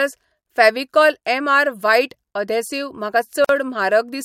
Fevicol MR white adhesive म्हाका चड म्हारग